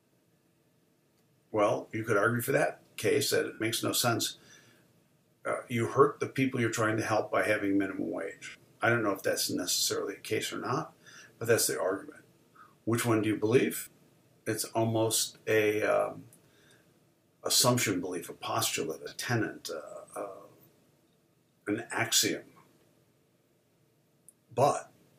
well, you could argue for that case that it makes no sense. Uh, you hurt the people you're trying to help by having minimum wage. I don't know if that's necessarily the case or not, but that's the argument. Which one do you believe? It's almost a um, assumption belief, a postulate, a tenant, uh, uh, an axiom. But